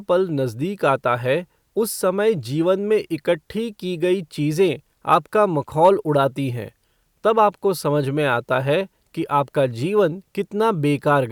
पल नजदीक आता है उस समय जीवन में इकट्ठी की गई चीजें आपका मखौल उड़ाती हैं, तब आपको समझ में आता है कि आपका जीवन कितना बेकार